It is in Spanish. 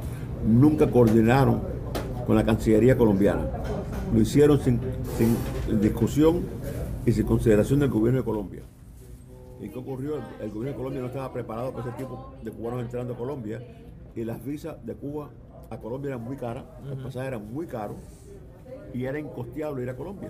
Nunca coordinaron con la Cancillería colombiana. Lo hicieron sin, discusión y sin consideración del gobierno de Colombia. ¿Y qué ocurrió? El gobierno de Colombia no estaba preparado para ese tipo de cubanos entrando a Colombia y las visas de Cuba a Colombia eran muy caras, uh -huh. eran muy caro y era incosteable ir a Colombia.